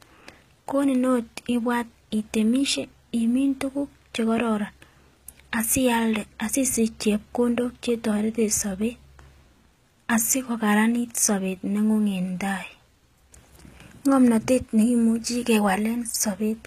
koni ot ibwat itemishe imin tukuk chekororon asialde asisich chepkondok chetoreten sobet asikokararanit sobet neng'ung' en tai. ngomnotet nekimuchi kewalen sobet